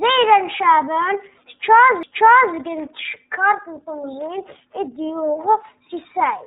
Zzayla n Ceɛban, tečča azgen n tcekkaṛt n temẓin i d-yuɣ Si Saɛid.